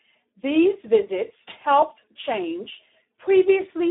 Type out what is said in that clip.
These visits helped change previously